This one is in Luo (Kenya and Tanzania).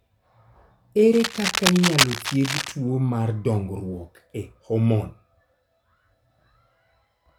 Ere kaka inyalo thiedh tuwo mar dongruok e homon?